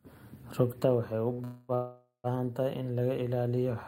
Rugta waxay u baahan tahay in laga ilaaliyo